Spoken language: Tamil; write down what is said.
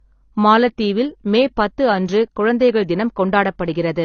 மாலத்தீவில் மே பத்து அன்று குழந்தைகள் தினம் கொண்டாடப்படுகிறது.